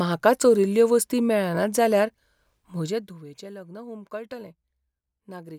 म्हाका चोरिल्ल्यो वस्ती मेळनात जाल्यार, म्हजें धुवेचें लग्न हुमकळटलें. नागरीक